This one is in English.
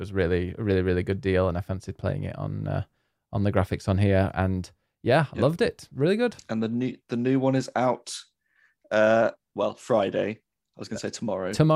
was really, really, really good deal, and I fancied playing it on uh, on the graphics on here, and yeah, yep. loved it. Really good. And the new the new one is out. Uh, well, Friday. I was going to say tomorrow.